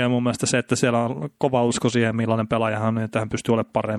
mun mielestä se, että siellä on kova usko siihen, millainen pelaaja hän on, että hän pystyy olemaan parempi